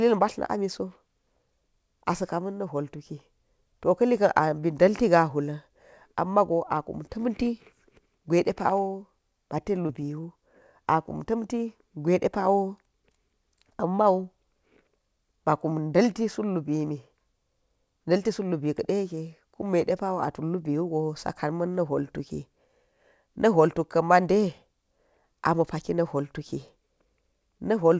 lil ba̱tla na̱ whol tuki to ka̱ lika̱n a mbi ndlti gawhula̱n ama go a kum tamti gwedepawo bate lu bi wu, a kum tamti gwedepawo amau ba ku nda̱ lti sut lubi mi ndliti sut lubi ka̱ de yeke kume depawo a su lubi wugo sa kama̱n na̱ whol tuki, na̱ whol tuk made a ma̱paki na̱ whl tuki na̱ whol